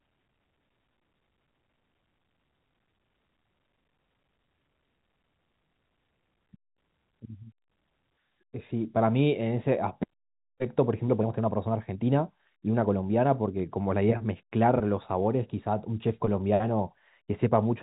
Ujú. Eh, Sí, para mí en ese, as- perfecto, por ejemplo, podemos tener una persona argentina y una colombiana, porque como la idea es mezclar los sabores, quizá un chef colombiano que sepa mucho